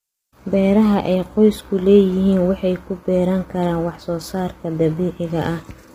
Beeraha ay qoysku leeyihiin waxay ku beeran karaan wax soo saarka dabiiciga ah.